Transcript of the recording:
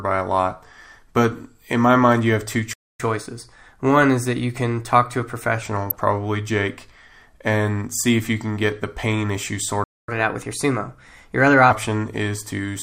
by a lot, but in my mind, you have two choices. One is that you can talk to a professional, probably Jake, and see if you can get the pain issue sorted out with your sumo. Your other option is to